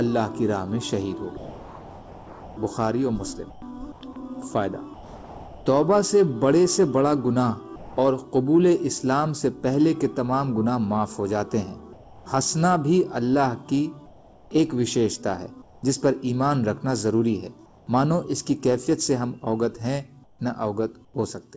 اللہ کی راہ میں شہید ہو گیا بخاری و مسلم فائدہ توبہ سے بڑے سے بڑا گناہ اور قبول اسلام سے پہلے کے تمام گناہ معاف ہو جاتے ہیں ہنسنا بھی اللہ کی ایک وشیشتا ہے جس پر ایمان رکھنا ضروری ہے مانو اس کی کیفیت سے ہم اوگت ہیں نہ اوگت ہو سکتے